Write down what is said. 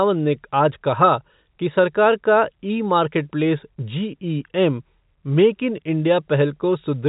ने आज कहा कि सरकार का e marketplace GeM, make in India पहल को सुदृढ़